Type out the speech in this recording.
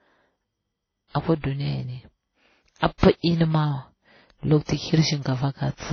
akwa duniya yini apa iyimi mawa lakuti iyi hir shin kafa ka